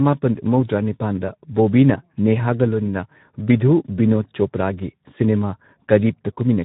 ꯆꯃꯥꯄꯟ ꯃꯧꯗ꯭ꯔꯥ ꯅꯤꯄꯥꯟꯗ ꯕꯣꯕꯤꯅ ꯅꯦꯍꯥꯒ ꯂꯣꯏꯅꯅ ꯕꯤꯙꯨ ꯕꯤꯅꯣꯗ ꯆꯣꯄ꯭ꯔꯥꯒꯤ ꯁꯤꯅꯦꯃꯥ, ꯀꯔꯤꯕꯇ ꯀꯨꯝꯃꯤꯟꯅꯈꯤ꯫